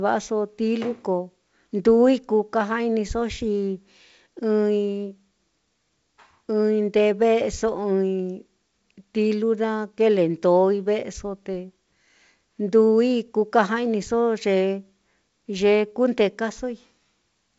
neva'aso tilu ko, nduui kuu kaja-iniso xi ɨ́ɨ́n-i ɨ́ɨ́n-i ndee ve'eso, ɨ́ɨ́n-i tilu naá, kilendói ve'eso te nduui ku kaja-iniso ye ye kundekasoi